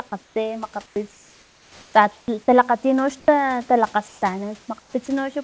talakgati makgapits tsa talakgati no talakgastanan makgapits noxla